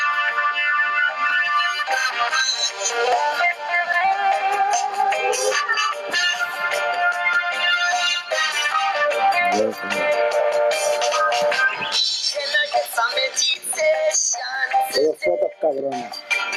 Dos fotos cabronas.